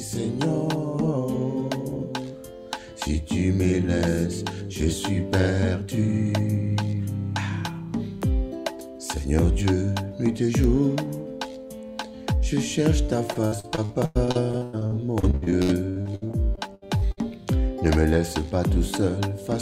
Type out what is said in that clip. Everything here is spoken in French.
Seigneur. Si tu me laisses, je suis perdu. Seigneur Dieu, nuit et jour, je cherche ta face, papa, mon Dieu. Ne me laisse pas tout seul face